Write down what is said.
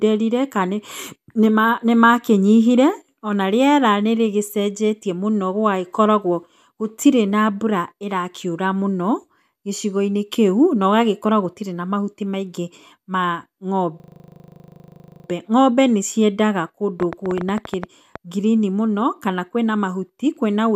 kana nĩmakĩnyihire, ona rĩera nĩ rĩgĩcenjetie mũno gũgagĩkoragwo gũtirĩ na mbura ĩrakiura mũno gĩcigo-inĩ kĩu no ũgagĩkora gũtirĩ na mahuti maingĩ ma ng'ombe. Ng'ombe nĩ ciendaga kũndũ kwĩna ngirini mũno kana kwĩna mahuti, kwĩna